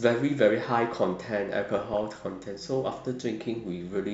very very high content alcohol content so after drinking we really